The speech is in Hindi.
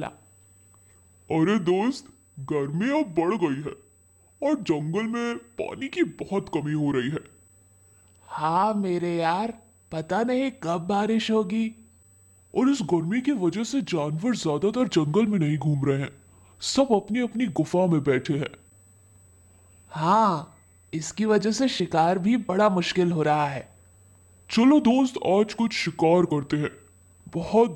अरे दोस्त गर्मी अब बढ़ गई है और जंगल में पानी की बहुत कमी हो रही है हाँ मेरे यार पता नहीं कब बारिश होगी और इस गर्मी की वजह से जानवर ज्यादातर जंगल में नहीं घूम रहे हैं सब अपनी अपनी गुफा में बैठे हैं हाँ इसकी वजह से शिकार भी बड़ा मुश्किल हो रहा है चलो दोस्त आज कुछ शिकार करते हैं बहुत